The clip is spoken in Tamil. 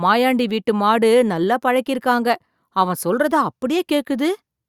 மாயாண்டி வீட்டு மாடு நல்லா பழக்கிருக்காங்க, அவன் சொல்றத அப்படியே கேக்குது.